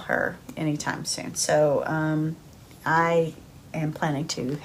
her anytime soon. So um, I am planning to